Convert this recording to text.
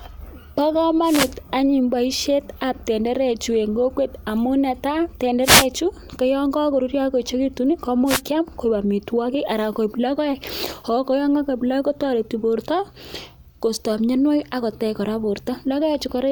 Bo komonut anyun boisietab tenderechu en kokwet amun netai: tendeechu yon kogoruryo ak koechegitun kimuch kyam koik amitwogik anan koik logoek ago yon kogoik logoek kotoreti borto kosto mianwogik ak kotech kora borto. Logoechu kora